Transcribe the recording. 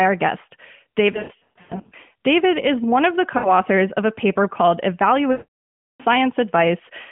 our guest, David Steadson. David is one of the co authors of a paper called Evaluation Science Advice